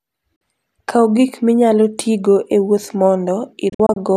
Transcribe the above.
Kaw gik minyalo tigo e wuoth mondo irwakgo chiemo kod gik